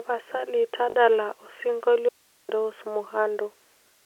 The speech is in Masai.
tapasali tadala osingolio rose muhando